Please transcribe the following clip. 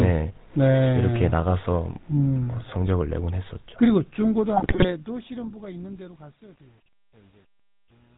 네. 네. 이렇게 나가서 음. 뭐 성적을 내곤 했었죠. 그리고 중고등학교에도 실험부가 있는 대로 갔어요. 어떻게 됐어요? 네, 이제